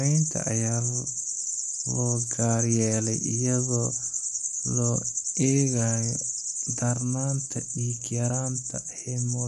ayaa loo gaar yeelay iyadoo loo eegayo darnaanta dhiig-yaraanta